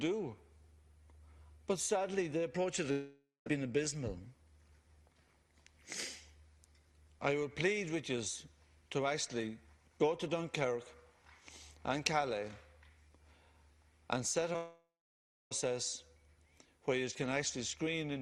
do. But sadly, the approach of the been abysmal. I will plead with you to actually go to Dunkirk and Calais and set process where you can actually screen